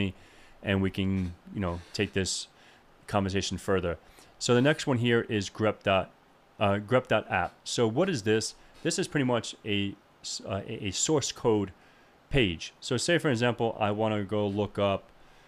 me and we can, you know, take this conversation further. So the next one here is grep dot, uh, grep dot app. So what is this? This is pretty much a, uh, a source code page. So say for example, I want to go look up,